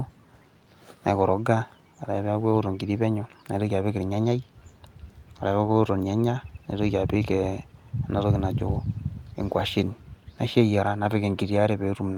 naikoroga ore ake peeku eoto nkirik penyo naitoki apik irnyanyai. Ore ake peeku eoto irnyanya, naitoki apik ena toki najo ng'washen naisho eyiara napik enkiti are peetum